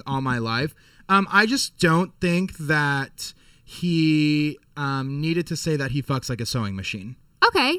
all my life. Um, I just don't think that he um, needed to say that he fucks like a sewing machine. Okay.